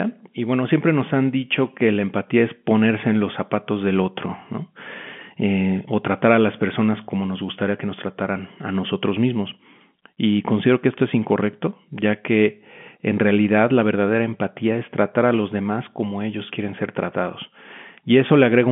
Y bueno, siempre nos han dicho que la empatía es ponerse en los zapatos del otro, ¿no? Eh, o tratar a las personas como nos gustaría que nos trataran a nosotros mismos. Y considero que esto es incorrecto, ya que en realidad la verdadera empatía es tratar a los demás como ellos quieren ser tratados. Y eso le agrega